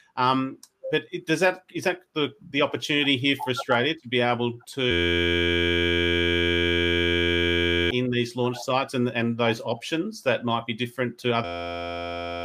Um, but it, does that is that the, the opportunity here for Australia to be able to in these launch sites and and those options that might be different to other